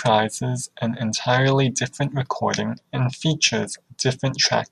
comprises an entirely different recording, and features a different track